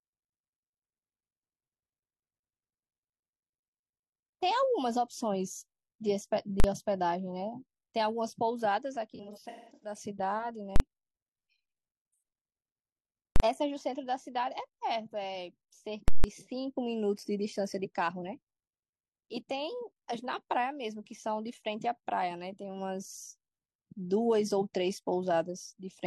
Tem algumas opções de, espe- de hospedagem, né? Tem algumas pousadas aqui no centro da cidade, né? Essa é do centro da cidade, é perto, é cerca de 5 minutos de distância de carro, né? E tem as na praia mesmo, que são de frente à praia, né? Tem umas duas ou três pousadas de frente